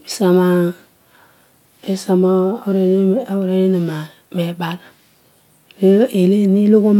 pi seghermi bereer eena nebaar mole eena eloghon